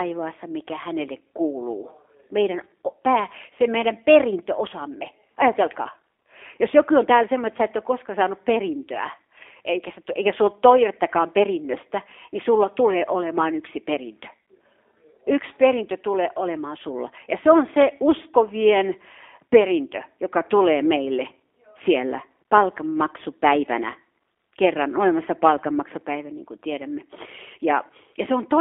taivaassa, mikä hänelle kuuluu meidän pää, se meidän perintöosamme. Ajatelkaa. Jos joku on täällä semmoinen, että sä et ole koskaan saanut perintöä, eikä, eikä sulla ole toivettakaan perinnöstä, niin sulla tulee olemaan yksi perintö. Yksi perintö tulee olemaan sulla. Ja se on se uskovien perintö, joka tulee meille siellä palkanmaksupäivänä. Kerran olemassa palkanmaksupäivä, niin kuin tiedämme. Ja, ja se on